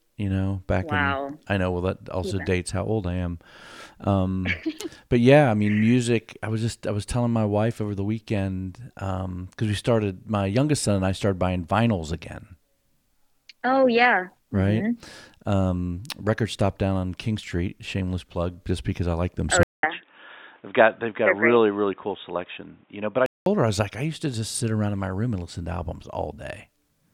You know, back wow. in I know. Well, that also yeah. dates how old I am. Um, but yeah, I mean, music. I was just I was telling my wife over the weekend because um, we started my youngest son and I started buying vinyls again. Oh yeah. Right. Mm-hmm. Um, record stop down on King Street. Shameless plug, just because I like them oh, so oh, yeah. much. They've got they've got They're a really great. really cool selection, you know. But I told her I was like I used to just sit around in my room and listen to albums all day,